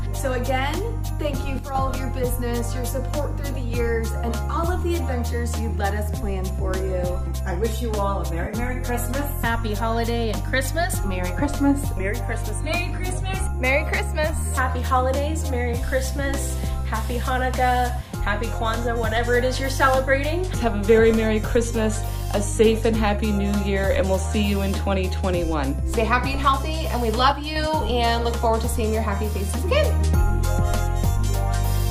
So again, thank you for all of your business, your support through the years, and all of the adventures you let us plan for you. I wish you all a Merry Merry Christmas. Happy Holiday and Christmas. Merry Christmas. Merry Christmas. Merry Christmas. Merry Christmas. Happy Holidays. Merry Christmas. Happy Hanukkah happy Kwanzaa, whatever it is you're celebrating. Have a very Merry Christmas, a safe and happy new year, and we'll see you in 2021. Stay happy and healthy, and we love you, and look forward to seeing your happy faces again.